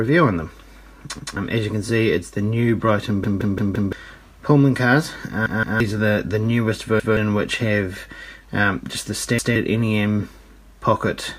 review on them. Um, as you can see it's the new Brighton Belle Pullman cars. Um, these are the, the newest version which have um, just the standard NEM pocket